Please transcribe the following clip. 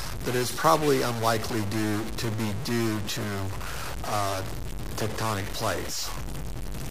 that is probably unlikely due to be due to uh, tectonic plates.